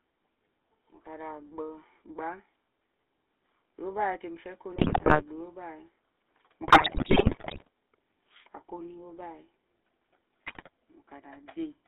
mo ka da gba iroba we tem fé koní mo ka da gbí iroba mo ka din gba ko ní irobawe mo ka da di